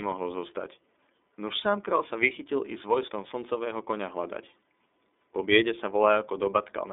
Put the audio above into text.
nemohlo zostať. Nuž sám král sa vychytil i s vojskom slncového koňa hľadať. Po biede sa volajako dobatkal